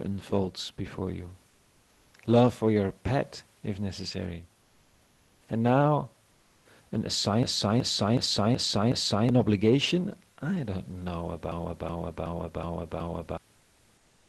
unfolds before you. Love for your pet, if necessary. And now, an assignment an obligation? I don't know about